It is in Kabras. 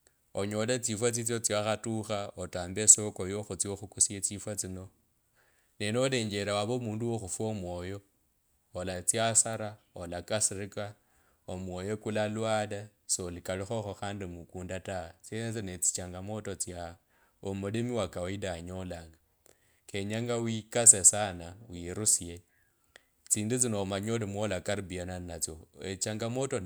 Onyole etsifwa tsitso tsyakhatukha otumbe esowo yokhutsya okhukusia etsifwu tsino. Ne nolenjele wava omundu wokhufwa omwoyo olatsiahasara. olakasirika. Omwoyo kulalwala soliralekhokho awe. Tsyenetso netsi changamoto tsia omulimi wakawaida anyolanga. Kenyanga we kase sana wirusie. tsindu tsino omanye ori mwolakaribiananga ni natsyo. Etsichangamoto ni